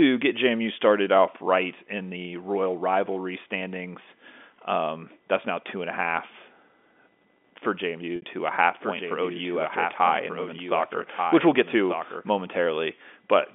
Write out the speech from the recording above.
to get JMU started off right in the Royal rivalry standings. Um, that's now two and a half for JMU to a half point for ODU after a tie in women's soccer, which we'll get to momentarily. But